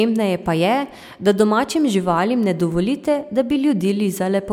pa je, da domačim živalim ne dovolite, da bi ljudi lizale